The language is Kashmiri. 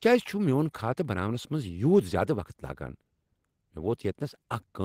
کیٛاز چھو میٚون خاتہٕ بناونس منٛز یٗوت زیادٕ وقت لگان؟ مے٘ ووت یتینس اکھ